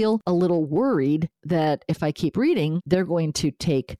feel a little worried that if I keep reading, they're going to take